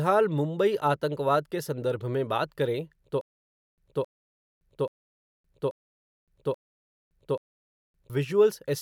फ़िलहाल, मुंबई आतंकवाद के संदर्भ में बात करें, तो विज़ुअल्स